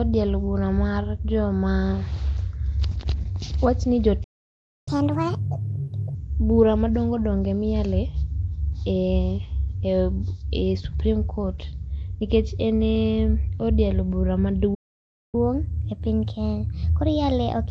od yalo bura mar joma ,wawach ni jotendwa. Bura madongo dongo ema iyale e, e cs[supreme court nikech en e od yalo bura maduong' e piny kenya. Koro iyale